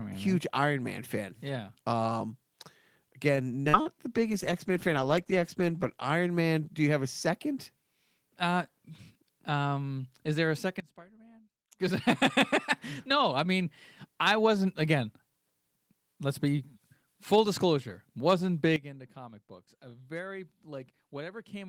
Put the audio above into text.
Man, huge Iron Man fan. Yeah. Um, again, not the biggest X Men fan. I like the X Men, but Iron Man. Do you have a second? Uh, um, is there a second Spider Man? Because no, I mean, I wasn't. Again, let's be full disclosure wasn't big into comic books a very like whatever came across